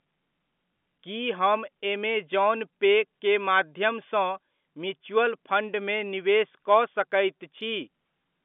की हम ऐमेज़ौन पे के माध्यमसँ म्यूचुअल फण्डमे निवेश कऽ सकैत छी ?